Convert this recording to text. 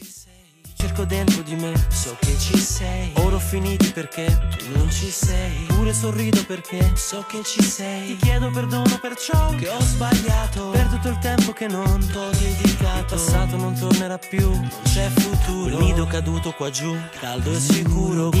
cerco dentro di me So che ci sei Ora ho finito perché tu non ci sei Pure sorrido perché so che ci sei Ti chiedo perdono per ciò che ho sbagliato Per tutto il tempo che non t'ho dedicato Il passato non tornerà più, non c'è futuro Il nido caduto qua giù, caldo e sicuro